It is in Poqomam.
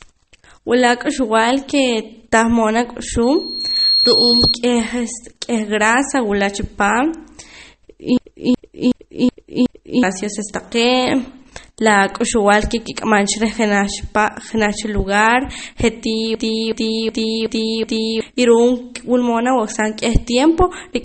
Wula k'uxb'al kee tah mood nak'uxum ru'uum k'eh este k'eh grasa wula chipaam y gaseosas taqee' la k'uxb'al ke kik'amam cha reh jenaj cha parte jenaj cha lugar je'tii y ru'uum wulmood nawaqsaam k'eh tiempo